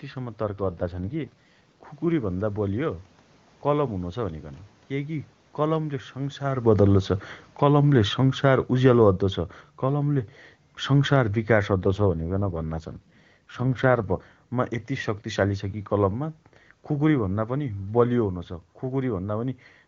यतिसम्म तर्क अद्दा छन् की खुकुरीभन्दा बलियो कलम हुन्छ भनिकन । केइकी कलमले संसार बदल्लो छ । कलमले संसार उज्यालो अद्दो छ । कलमले संसार विकास अद्दो छ भनिकन भन्ना छन् । संसारमा यति शक्तिशाली छ की कलममा खुकुरी भन्ना पनि बलियो हुनो छ । खुकुरी भन्ना पनि